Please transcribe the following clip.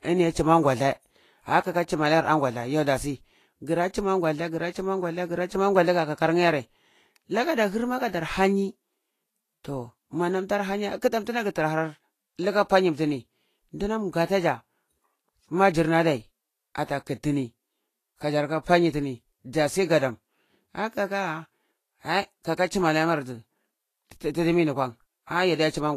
aniye chima gwaɗye ah kaka chima kar angwaɗye yoh ndasi gra chiman gwaɗei gira chiman gwaiɗei ka kakarnye yere laka da ghirma kadar hanyi, toh mannam tara hanyi kitan ki tira ahar lika panyim tini ndinam nga ta ja majirni adai ata kiti tini kadar ka panyi tini jasiye gadam ah kaka ah, ah kaka chima layarzu tidimi ni ah yadi chima